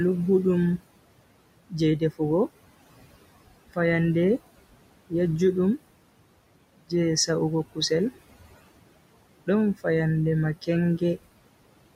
luggudum Je defugo, fayande yajjudum je sa'ugo kusel. don fayande makenge